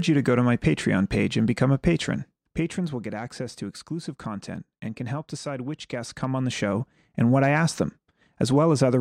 you to go to my Patreon page and become a patron. Patrons will get access to exclusive content and can help decide which guests come on the show and what I ask them, as well as other